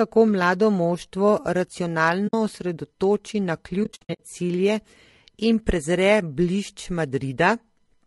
tako mlado moštvo racionalno osredotoči na ključne cilje in prezre blišč Madrida?